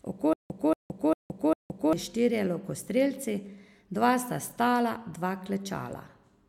Okoli štirje lokostrelci, dva sta stala, dva klečala.